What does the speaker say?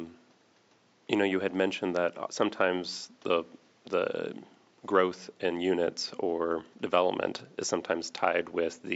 you know, you had mentioned that sometimes the the growth in units or development is sometimes tied with